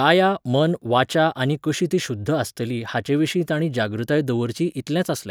काया मन वाचा आनी कशी ती शुध्द आसतली हाचेविशी तांणी जागृताय दवरची इतलेंच आसलें